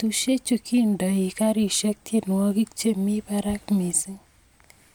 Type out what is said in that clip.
betusiechu kondenoi karishek tienwokik chemi barak mising